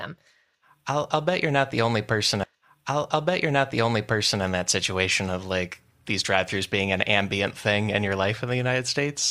them. I'll, I'll bet you're not the only person in that situation of like these drive-throughs being an ambient thing in your life in the United States